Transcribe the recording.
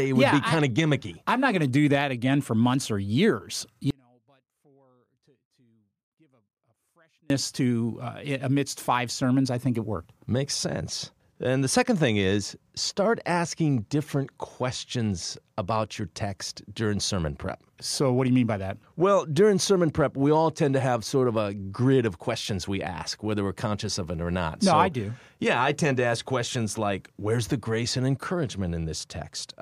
it would yeah, be kind of gimmicky. I'm not going to do that again for months or years, you freshness to uh, amidst five sermons, I think it worked. Makes sense. And the second thing is start asking different questions about your text during sermon prep. So, what do you mean by that? Well, during sermon prep, we all tend to have sort of a grid of questions we ask, whether we're conscious of it or not. No, so, I do. Yeah, I tend to ask questions like Where's the grace and encouragement in this text?